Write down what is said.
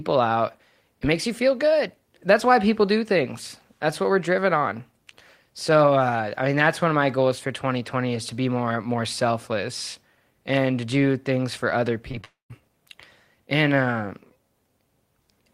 out, it makes you feel good. That's why people do things. That's what we're driven on. So uh, I mean, that's one of my goals for 2020 is to be more more selfless and to do things for other people. And uh,